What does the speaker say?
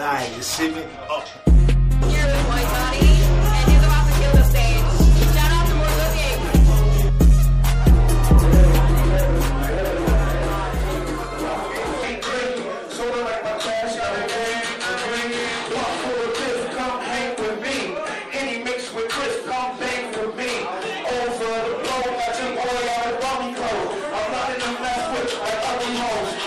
Live, you see me?